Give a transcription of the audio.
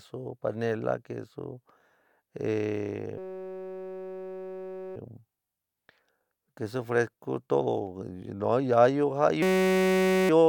quesu panela, quesu, quesú frescú todo ja ɨó